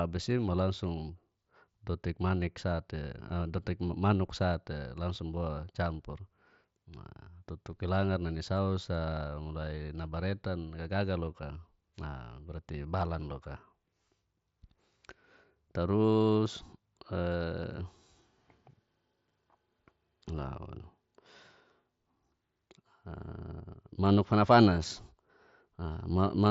abis imo langsung totik manuk sa'te langsung bo campor tutu kilangar ni sausa mulai nabaretan gaga loka a berati balan loka tarus manuk fanafanas, manuk